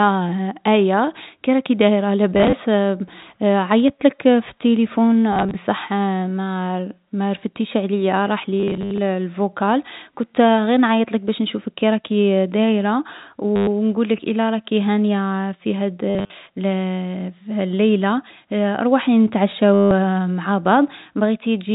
آية، كيراكي دايرة، لاباس؟ عيطت لك في التلفون بصح ما رفدتيش عليا راحلي للفوكال. كنت غير نعيطلك باش نشوفك كيراكي دايرة ونقولك إلا راكي هانية في هاد الليلة، ارواحي نتعشاو مع بعض. بغيتي